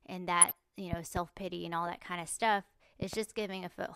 and that, you know, self pity and all that kind of stuff is just giving a foothold